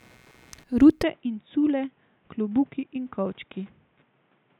Rute in cule, klobuki in kovčki.